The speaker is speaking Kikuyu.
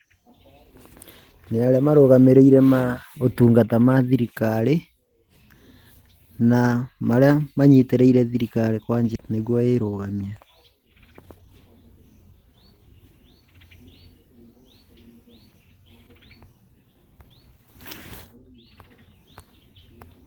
Nĩarĩa marũgamĩrĩrire motungata ma thirikari na marĩa manyitĩrĩire thirikari kwa njĩra nĩguo ĩrũgamie .